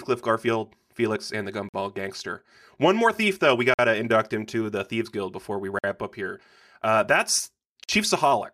Heathcliff Garfield, Felix, and the Gumball Gangster. One more thief, though. We got to induct him to the Thieves Guild before we wrap up here. Uh, that's ChiefsAholic.